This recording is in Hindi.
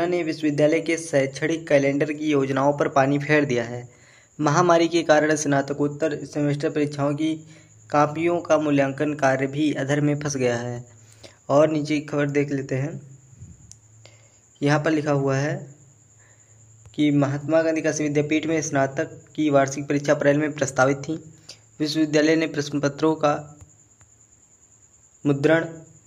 ने विश्वविद्यालय के शैक्षणिक कैलेंडर की योजनाओं पर पानी फेर दिया है महामारी के कारण स्नातकोत्तर सेमेस्टर परीक्षाओं की कापियों का मूल्यांकन कार्य भी अधर में फंस गया है और नीचे खबर देख लेते हैं यहाँ पर लिखा हुआ है कि महात्मा गांधी का विद्यापीठ में स्नातक की वार्षिक परीक्षा अप्रैल में प्रस्तावित थी विश्वविद्यालय ने प्रश्न पत्रों का मुद्रण